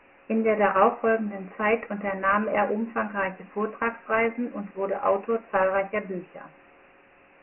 In der darauffolgenden Zeit unternahm er umfangreiche Vortragsreisen und wurde Autor zahlreicher Bücher.